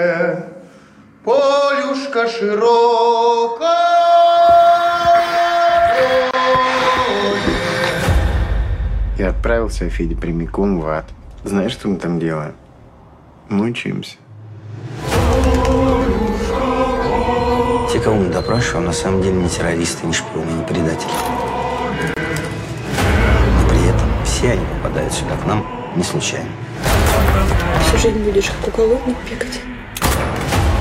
полюшка широкая. Я отправился, Федя, прямиком в ад. Знаешь, что мы там делаем? Мучаемся кого мы допрашиваем, на самом деле не террористы, не шпионы, не предатели. Но при этом все они попадают сюда к нам не случайно. Всю жизнь будешь как уголовник бегать.